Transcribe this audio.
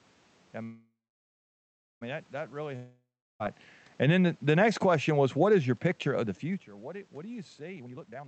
i mean that that really lot and then the, the next question was what is your picture of the future what it, what do you see when you look down the